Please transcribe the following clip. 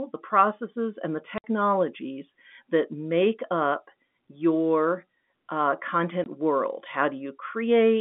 the processes, and the technologies that make up your uh, content world. How do you create?